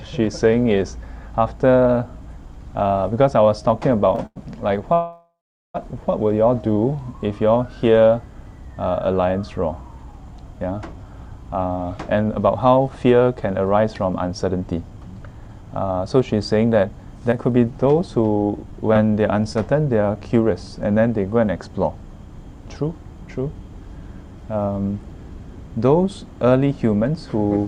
she's saying is after uh, because I was talking about like what what will y'all do if y'all hear uh, a lion's roar, yeah? uh, and about how fear can arise from uncertainty. Uh, so she's saying that there could be those who, when they're uncertain, they are curious and then they go and explore. True, true. Um, those early humans who